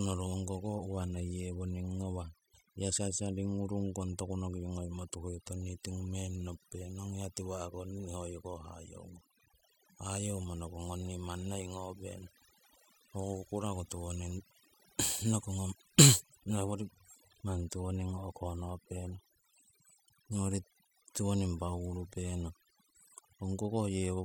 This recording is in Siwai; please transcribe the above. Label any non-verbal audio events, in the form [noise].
noru ongko koh hiya noi yewoninang ngawah hiya sarisari ngurungkong toku noki ngoimo tuhetong nii tingu meng nopupehnong, hiya tiwa'ko nii hoyoko hayeungong. Hayeumo nokongong nii manni noi ngopenong hoko kukuraku tiwoning [noise] noi nokognong noworii manni tiwoning o'ko ngopenong nowori tiwoning paauku penong, ong kokoh yewo